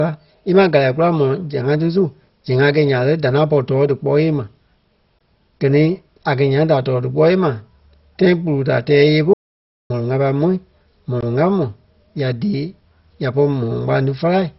Ímaŋ gála kula mɔlɔŋ zãa ti su zɛŋ a kɛi nya ɓa lé, da ŋaŋ pɔri tɔɔ díkpɔɔ yée ma. Gɛ ni a kɛ̀ nyaŋ da tɔɔ díkpɔɔi yée ma tãi gbulu da tɛɛ íyee polu mɔlɔŋ a pâi mɔ́, mɔlɔŋ a mɔ́ ya dée ya pɔri mɔlɔŋ kpàaŋ tí fála